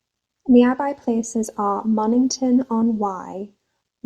Nearby places are Monnington on Wye,